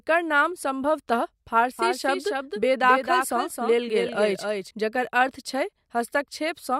एकर नाम सम्भवतः फारसी शब्द बेदाखलसँ लेल गेल अछि, जकर अर्थ छै हस्तक्षेपसँ